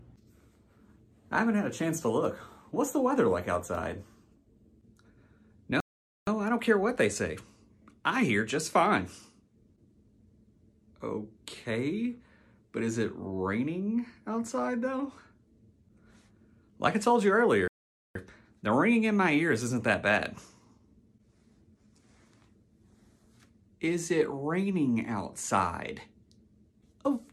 I haven't had a chance to look. What's the weather like outside? No, I don't care what they say. I hear just fine. Okay, but is it raining outside though? Like I told you earlier, the ringing in my ears isn't that bad. Is it raining outside? Of